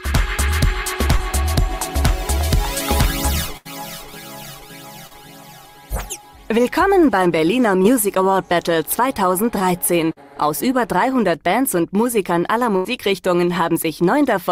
Willkommen beim Berliner Music Award Battle 2013. Aus über 300 Bands und Musikern aller Musikrichtungen haben sich neun davon